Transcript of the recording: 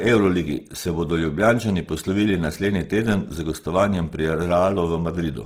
evroligi se bodo Ljubljančani poslovili naslednji teden z gostovanjem pri Realu v Madridu.